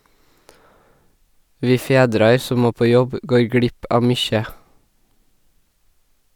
Vi fedrar som må på jobb går glipp av mykje.